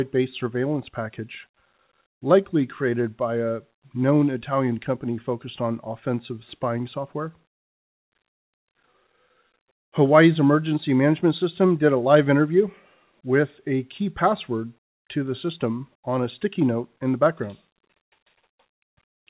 based surveillance package, likely created by a known Italian company focused on offensive spying software. Hawaii's emergency management system did a live interview with a key password to the system on a sticky note in the background.